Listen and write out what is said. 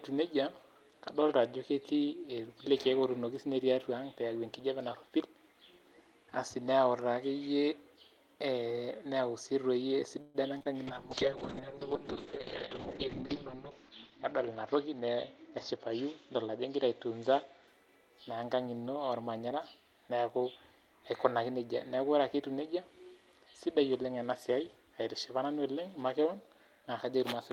Etii sii irkeek otuunoki sininche tiatua ang' peyie eyau enkijape naropil naa tenponu ilomon linonok neshipa irmugenini linonok amuu kedol aajo igira aitunza ormanyara niaku kajoki irmaasae